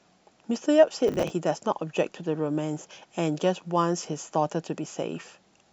Mister Yap said that he does not object to the romance and just wants his daughter to be safe